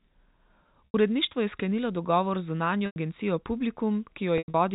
Uredništvo je sklenilo dogovor z zunanjo agencijo Publikum, ki jo je vodil